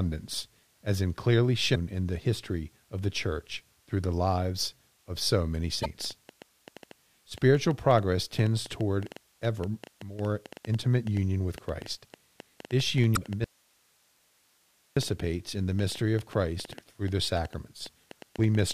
abundance, as in clearly shown in the history of the church through the lives of so many saints. Spiritual progress tends toward ever more intimate union with Christ. This union participates in the mystery of Christ through the sacraments, holy